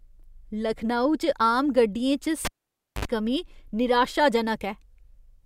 लखनऊ च आम गड्डियें च कमी निराशाजनक ऐ।